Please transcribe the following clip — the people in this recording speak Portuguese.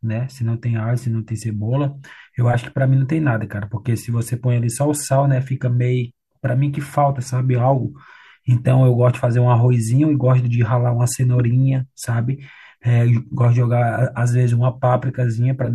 né? Se não tem alho, se não tem cebola, eu acho que para mim não tem nada, cara. Porque se você põe ali só o sal, né? Fica meio, para mim que falta, sabe? Algo. Então eu gosto de fazer um arrozinho e gosto de ralar uma cenourinha, sabe? É, e gosto de jogar a- às vezes uma pápricazinha para